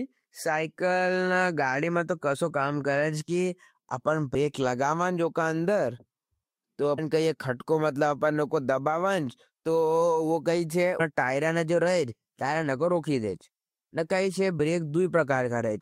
साइकल ना गाड़ी में तो कसों काम करेज की आपन ब्रेक लगावाँ जो का अंदर। तो अपन कही एक खटको मतला अपन नो को दबावाँज। तो वो कही चे उनना टायरा ने जो रहेज टायर नको रोखी देज नकही चे ब्रेक दू प्रकार का रहेज।